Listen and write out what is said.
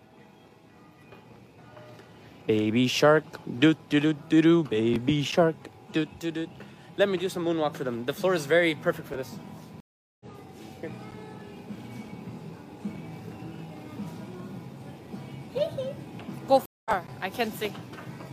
Baby shark, do do do do do, baby shark, do do do. Let me do some moonwalk for them. The floor is very perfect for this. here. Go far, I can't see.